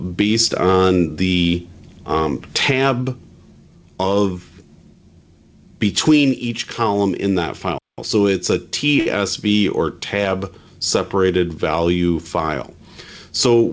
based on the um, tab of between each column in that file. So it's a TSV or tab separated value file. So